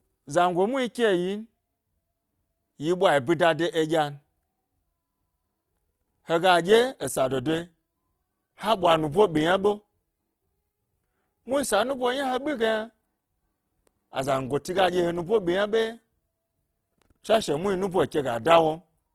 zango muhni ke yin yi ɓwayi bida de eɗyan hega ɗye esa dodoyi ha ɓwa nuboɓiynaɓo, muhni sa nubo yna he ɓi ge yna aazangoti ga ɗye he nubo ɓi yna ɓeye tswashe muhni nubo eke ga da wom,